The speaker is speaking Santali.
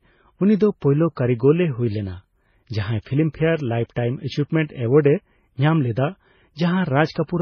ᱩᱱᱤ ᱫᱚ ᱯᱳᱭᱞᱳ ᱠᱟᱹᱨᱤᱜᱚᱞ ᱮ ᱦᱩᱭᱞᱮᱱᱟ ᱡᱟᱦᱟᱸᱭ Filmfare lifetime achievement award ᱮ ᱧᱟᱢ ᱞᱮᱫᱟ, ᱡᱟᱦᱟᱸ ᱨᱟᱡ ᱠᱟᱯᱩᱨᱟᱜ